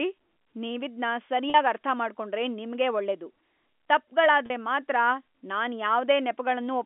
ನೀವಿದ್ನ ಸರ್ಯಾಗ್ ಅರ್ಥಮಾಡ್ಕೊಂಡ್ರೆ ನಿಮ್ಗೇ ಒಳ್ಳೇದು. ತಪ್ಪ್‌ಗಳಾದ್ರೆ ಮಾತ್ರ ನಾನ್ ಯಾವ್ದೇ ನೆಪಗಳ್ನೂ